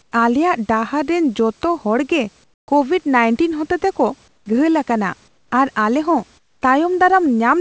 ᱟᱞᱮᱭᱟᱜ ᱰᱟᱦᱟᱨ ᱨᱮᱱ ᱡᱚᱛᱚ ᱦᱚᱲᱜᱮ ᱠᱳᱵᱷᱤᱰᱼ᱑᱙ ᱦᱚᱛᱮᱛᱮ ᱠᱚ ᱜᱷᱟᱹᱞ ᱟᱠᱟᱱᱟ ᱟᱨ ᱟᱞᱮ ᱦᱚᱸ ᱛᱟᱭᱚᱢ ᱫᱟᱨᱟᱢ ᱧᱟᱢ